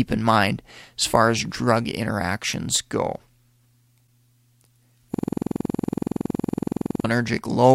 in mind as far as drug interactions go. We anticholinergic load.